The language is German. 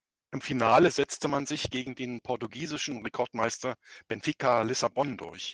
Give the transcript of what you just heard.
Im Finale setzte man sich gegen den portugiesischen Rekordmeister Benfica Lissabon durch.